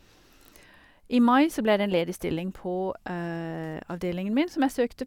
I mai så ble det en ledig stilling på avdelingen min, som jeg søkte